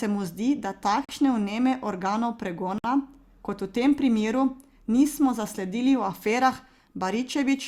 se mu zdi, da takšne vneme organov pregona, kot v tem primeru, nismo zasledili v aferah Baričevič,